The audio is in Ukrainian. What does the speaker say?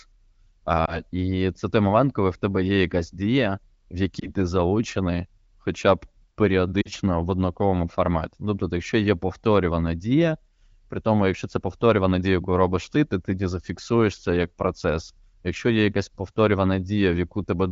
І це той момент, коли в тебе є якась дія, в якій ти залучений хоча б періодично в однаковому форматі. Ну, тобто, якщо є повторювана дія, при тому, якщо це повторювана дія, яку робиш ти, ти, ти зафіксуєш це як процес. Якщо є якась повторювана дія, в яку тебе